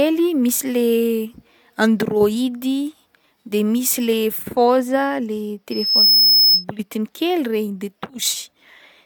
hely misy le android ii de misy le fôza le telefaony bolitiny kely regny de touche